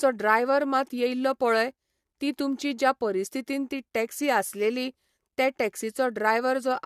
driver मात येयल्लो पळय, ती तुमची ज्या परिस्थितीन ती टॅक्सी आसलेली, ते टॅक्सीचो ड्रायवर जो